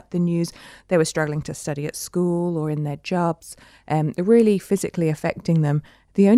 the news, they were struggling to study at school or in their jobs, um, really physically affecting them. The